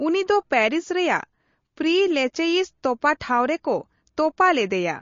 ᱩᱱᱤ ᱫᱚ ᱯᱮᱨᱤᱥ ᱨᱮᱭᱟᱜ ᱯᱨᱤ ᱞᱮᱪᱮᱭᱤᱥ ᱛᱚᱯᱟ ᱴᱷᱟᱶ ᱨᱮᱠᱚ ᱛᱚᱯᱟ ᱞᱮᱫᱮᱭᱟ